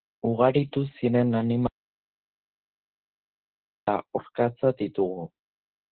Ugaritu ziren animalien eta orkatza ditugu.